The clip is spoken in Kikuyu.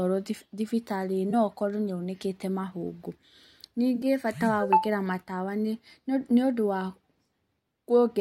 atwarwo thibitarĩ no akorwo n aunĩkĩte mahũngũ. Ningĩ bata wa gũĩkĩra matawa nĩ, nĩũndũ wa